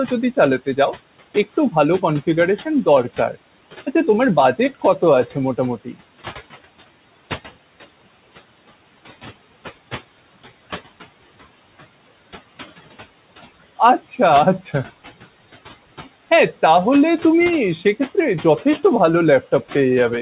যদি চালাতে যাও একটু ভালো কনফিগারেশন দরকার আচ্ছা তোমার বাজেট কত আছে মোটামুটি আচ্ছা আচ্ছা হ্যাঁ তাহলে তুমি সেক্ষেত্রে যথেষ্ট ভালো ল্যাপটপ পেয়ে যাবে